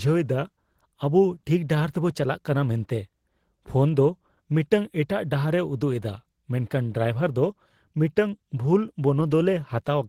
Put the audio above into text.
ᱵᱩᱡᱷᱟᱹᱣ ᱮᱫᱟ ᱟᱵᱩ ᱴᱷᱤᱠ ᱰᱟᱦᱟᱨ ᱛᱮᱵᱚ ᱪᱟᱞᱟᱣᱚᱜ ᱠᱟᱱᱟ ᱢᱮᱱᱛᱮ ᱾ ᱯᱷᱚᱱ ᱫᱚ ᱢᱤᱫᱴᱟᱝ ᱮᱴᱟᱜ ᱰᱟᱦᱟᱨ ᱮ ᱩᱫᱩᱜ ᱮᱫᱟ ᱢᱮᱱᱠᱷᱟᱱ ᱰᱨᱟᱭᱵᱷᱟᱨ ᱫᱚ ᱢᱤᱫᱴᱟᱝ ᱵᱷᱩᱞ ᱵᱚᱱᱚᱫᱚᱞᱮ ᱦᱟᱛᱟᱣ